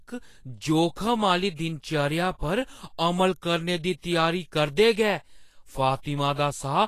इक जोखम आह्‌ली दिनचर्या पर अमल करने दी त्यारी करदे गै फातिमा दा साह्